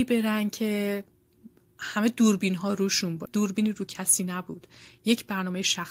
برن که همه دوربین ها روشون دوربینی رو کسی نبود یک برنامه شخصی